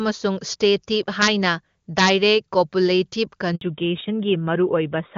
ꯑꯃꯁꯨꯡ ꯁ꯭ꯇꯦꯇꯤꯕ ꯍꯥꯏꯅ ꯗꯥꯏꯔꯦꯛ ꯀꯣꯄꯨꯂꯦꯇꯤꯕ ꯀꯟꯖꯨꯒꯦꯁꯟꯒꯤ ꯃꯔꯨꯑꯣꯏꯕ